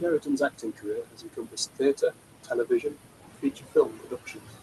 Sheridan's acting career has encompassed theater, television, and feature film productions.